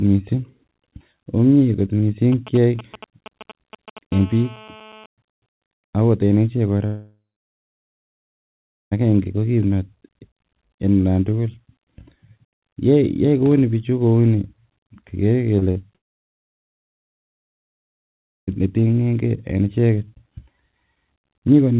missing, oko mie kot missing keyaai eng biik akot en echek kora, kibagenge ko kimnotet en olantugul, yoe kouni bichu kouni kigeree kele netinye gee eng ichege mie kot